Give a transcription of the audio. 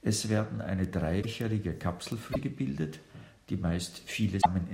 Es werden eine dreifächerige Kapselfrüchte gebildet, die meist viele Samen